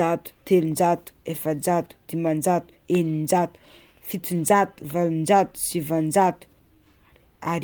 telonjato, efajato, dimanjato, eninjato, fitonjato, valonjato, sivinjato,